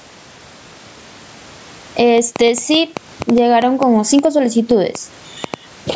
este sí llegaron como cinco solicitudes.